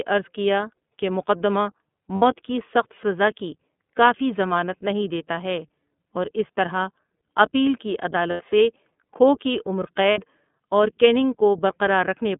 عرض کیا کہ مقدمہ موت کی سخت سزا کی کافی ضمانت نہیں دیتا ہے اور اس طرح اپیل کی عدالت سے کھو کی عمر قید اور کیننگ کو برقرار رکھنے